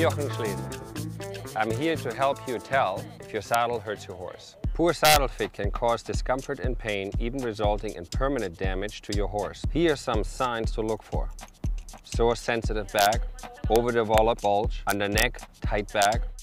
Jochen Schleese. I'm here to help you tell if your saddle hurts your horse. Poor saddle fit can cause discomfort and pain, even resulting in permanent damage to your horse. Here are some signs to look for. Sore, sensitive back, over the wallet bulge, under neck, tight back,